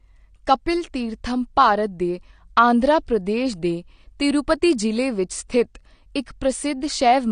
ਕਪਿਲ ਤੀਰਥਮ ਭਾਰਤ ਦੇ ਆਂਧਰਾ ਪ੍ਰਦੇਸ਼ ਦੇ ਤਿਰੂਪਤੀ ਜ਼ਿਲ੍ਹੇ ਵਿੱਚ ਸਥਿਤ ਇੱਕ ਪ੍ਰਸਿੱਧ ਸ਼ੈਵ